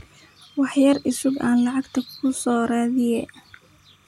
Wax yar iisug an lacagta kuusoradiyex.